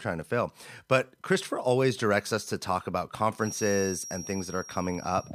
trying to fill. But Christopher always directs us to talk about conferences and things that are coming up.